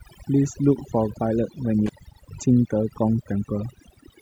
Please Look For Violet when YOU Qing De Gong Temple